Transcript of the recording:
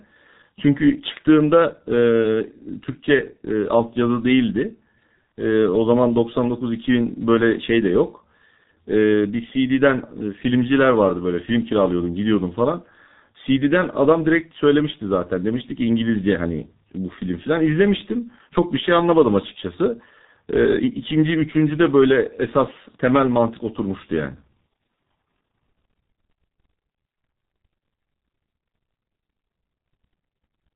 Çünkü çıktığında e, Türkçe e, altyazı değildi. E, o zaman 99-2000 böyle şey de yok. Ee, bir CD'den e, filmciler vardı böyle film kiralıyordun gidiyordun falan. CD'den adam direkt söylemişti zaten demiştik İngilizce hani bu film filan izlemiştim. Çok bir şey anlamadım açıkçası. Ee, ikinci, üçüncü de böyle esas temel mantık oturmuştu yani.